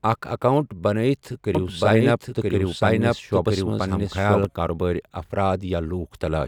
اکھ اکاؤنٹ بنایِتھ کٔرِو سائن اپ تہٕ کٔرِو پنِنِس شعبَس منٛز ہم خیال کاربٲری افراد یا لوٗکھ تلاش۔